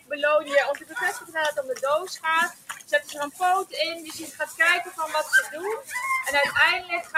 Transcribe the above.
beloon je. Of de bevestiging dat het om de doos gaat. Zetten ze er een poot in. Dus je gaat kijken van wat ze doen. En uiteindelijk